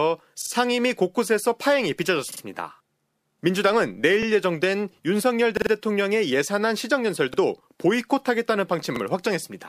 상임위 곳곳에서 파행이 빚어졌습니다. 민주당은 내일 예정된 윤석열 대통령의 예산안 시정연설도 보이콧하겠다는 방침을 확정했습니다.